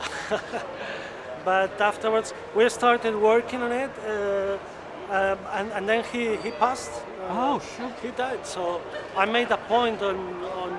but afterwards, we started working on it, uh, um, and, and, then he, he passed. Uh, oh, sure. He died. So I made a point on on,